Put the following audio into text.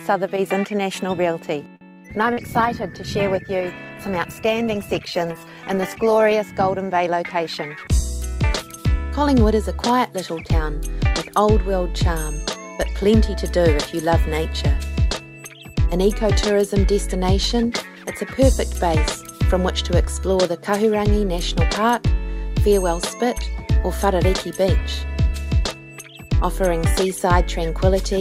Sotheby's International Realty, and I'm excited to share with you some outstanding sections in this glorious Golden Bay location. Collingwood is a quiet little town with old world charm, but plenty to do if you love nature. An ecotourism destination, it's a perfect base from which to explore the Kahurangi National Park, Farewell Spit, or Wharariki Beach offering seaside tranquility